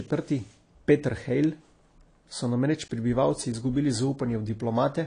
četrti Petr Hejl, so namreč prebivalci izgubili zaupanje v diplomate.